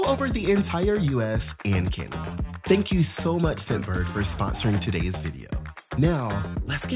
over the entire US and Canada. Thank you so much, Scentbird, for sponsoring today's video. Now, let's get